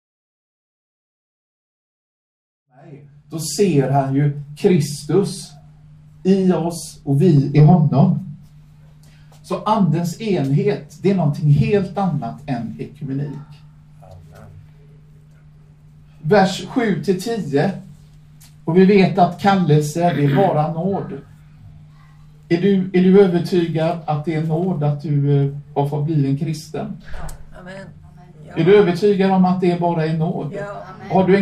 Så när han ser på dig och mig, då ser han ju Kristus i oss och vi i honom. Så Andens enhet, det är någonting helt annat än ekumenik. Vers 7-10. Och vi vet att kallelse, är bara nåd. Är du, är du övertygad att det är nåd att du eh, har fått bli en kristen? Amen. Ja. Är du övertygad om att det bara är nåd? Ja. Har du